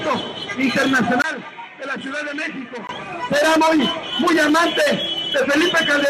internacional de la Ciudad de México. Era muy, muy amante de Felipe